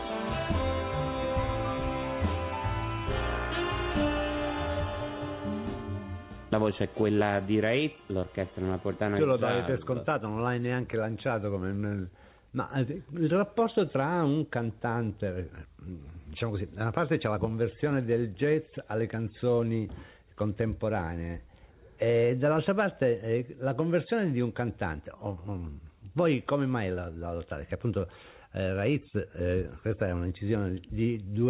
voce è quella di Raiz, l'orchestra napoletana. Tu lo dai per scontato, non l'hai neanche lanciato come. Ma eh, il rapporto tra un cantante, diciamo così, da una parte c'è la conversione del jazz alle canzoni contemporanee, e dall'altra parte eh, la conversione di un cantante, o, poi come mai la, la lottare? Che appunto eh, Raiz, eh, questa è un'incisione di due